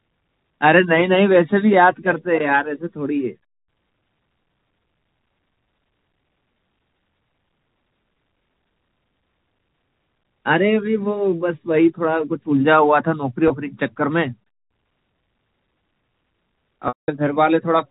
अरे नहीं नहीं वैसे भी याद करते हैं यार ऐसे थोड़ी है अरे अभी वो बस वही थोड़ा कुछ उलझा हुआ था नौकरी वोकरी के चक्कर में क्या घर वाले थोड़ा